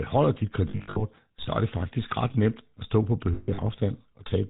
holder dit kreditkort, så er det faktisk ret nemt at stå på behørig afstand og tage et